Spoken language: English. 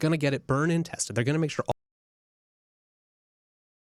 going to get it burn in tested. They're going to make sure